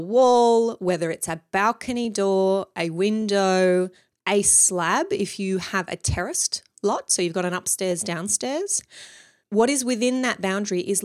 wall, whether it's a balcony door, a window, a slab, if you have a terraced lot, so you've got an upstairs, downstairs, what is within that boundary is